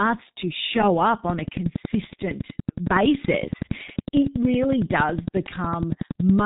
starts to show up on a consistent basis, it really does become